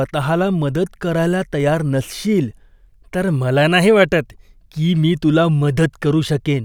स्वतःला मदत करायला तयार नसशील तर मला नाही वाटत की मी तुला मदत करू शकेन.